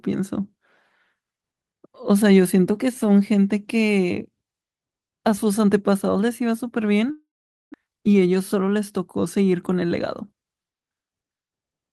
pienso. O sea, yo siento que son gente que a sus antepasados les iba súper bien y ellos solo les tocó seguir con el legado.